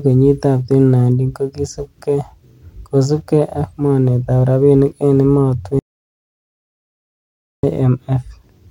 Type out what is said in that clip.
kenyitab 2019,kosiibge ak mornetab rabinik en emotwek chechang(IMF).